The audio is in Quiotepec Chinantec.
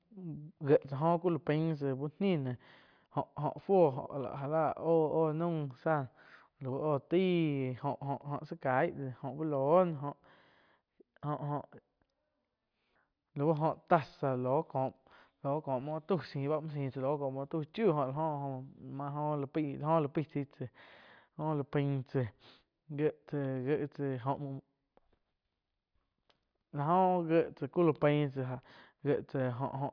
gie tsá jo cu pain tsá uh ni ne óh-óh fuoh já la óh-óh naum tsáh lau óh taí óh-óh zá kaih oh uh loh noh óh-óh lau óh taza lau kó muo tau ziih ba muoh ziih tsá loh ko muoh tauh choi óh áh joh oh la paíh tsai tsáh jóh la pain tzáh gie tzáh óh. Áh oh gie tsá ku la pain tsáh gie tsá óh-óh